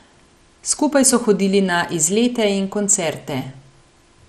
Skupaj so hodili na izlete in koncerte.